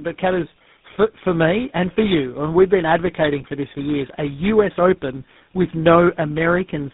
but Kat for, for me and for you, and we've been advocating for this for years a US Open with no Americans